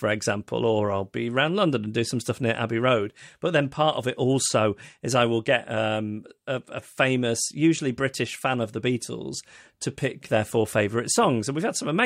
for example, or I'll be around London and do some stuff near Abbey Road. But then part of it also is I will get um, a, a famous, usually British fan of the Beatles to pick their four favourite songs, and we've had some